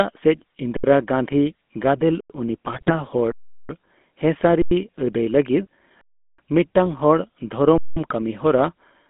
ᱮᱴᱟᱜᱥᱮᱪ, ᱤᱱᱫᱤᱨᱟ ᱜᱟᱱᱫᱷᱤ ᱜᱟᱫᱮᱞ ᱩᱱᱤ ᱯᱟᱦᱟᱴᱟ ᱦᱚᱲ ᱦᱮᱸᱥᱟᱹᱨᱤ ᱟᱹᱫᱟᱭ ᱞᱟᱹᱜᱤᱫ ᱢᱤᱫᱴᱟᱝ ᱦᱚᱲ ᱫᱷᱚᱨᱚᱢ ᱠᱟᱹᱢᱤᱦᱚᱨᱟ